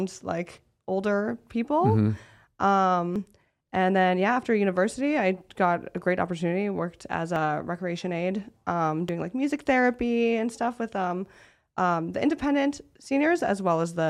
like older people. Mm-hmm. Um, and then yeah, after university, I got a great opportunity. Worked as a recreation aide, um, doing like music therapy and stuff with um, um the independent seniors as well as the